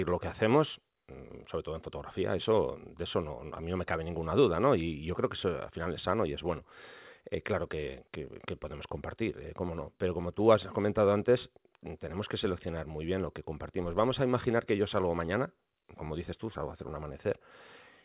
lo que hacemos, mm, sobre todo en fotografía, eso, de eso no, a mí no me cabe ninguna duda, ¿no? Y yo creo que eso al final es sano y es bueno. Eh, claro que, podemos compartir, cómo no. Pero como tú has comentado antes, tenemos que seleccionar muy bien lo que compartimos. Vamos a imaginar que yo salgo mañana, como dices tú, salgo a hacer un amanecer.